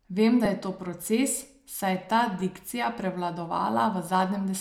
Vem, da je to proces, saj je ta dikcija prevladovala v zadnjem